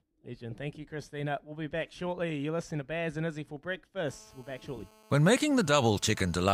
Legend. Thank you, Christina. We'll be back shortly. You're listening to Baz and Izzy for breakfast. We'll be back shortly. When making the double chicken